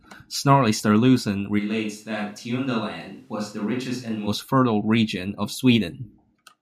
Snorri Sturluson relates that Tiundaland was the richest and most fertile region of Sweden.